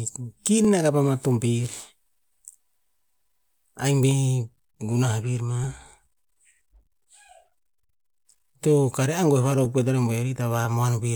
kin a kah pa ma tombir. Ahik bir gunah vir ma, to kareh angueh kue ra buer ita vamuan vir